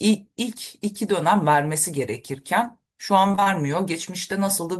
ilk, ilk iki dönem vermesi gerekirken şu an vermiyor. Geçmişte nasıldı